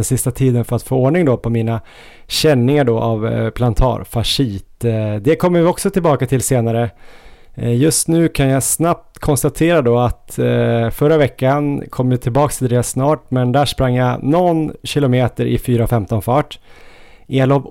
den sista tiden för att få ordning då på mina känningar då av eh, plantarfascit. Eh, det kommer vi också tillbaka till senare. Just nu kan jag snabbt konstatera då att förra veckan, kom jag tillbaka till det snart, men där sprang jag någon kilometer i 4.15 fart. Elof